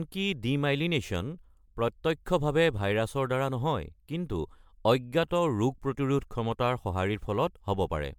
আনকি ডিমাইলিনেচন প্ৰত্যক্ষভাৱে ভাইৰাছৰ দ্বাৰা নহয় কিন্তু অজ্ঞাত ৰোগ প্ৰতিৰোধ ক্ষমতাৰ সঁহাৰিৰ ফলত হ’ব পাৰে।